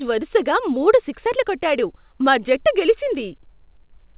వరుసగా మూడు సిక్సర్లు కొట్టాడు, మా జట్టు గెలిచింది.